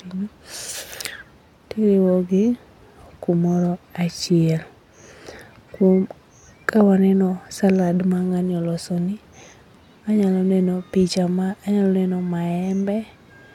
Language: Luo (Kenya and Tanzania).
tiriwogi kumoro achiel. Kawaneno salad mang'ani olosoni, anyalo neno maembe,